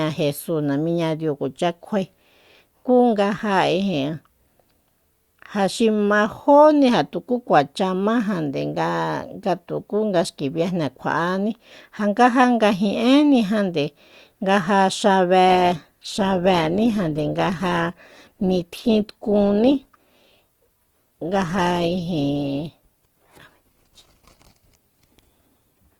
jesú namíña diu kuacha kjuae kú nga ja ijin ja xi ma jóni ja tukúkuachá májande nga- nga tukú nga xki biejné kjua'aní ja nga ja ngajín'énijande nga ja xabe- xabénijande nga ja nitjin tkunní nga ja ijin